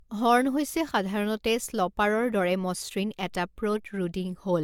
horn হৈছে সাধাৰণতে স্লপাৰৰ দৰে মসৃণ এটা প্ৰ'ট্ৰুডিং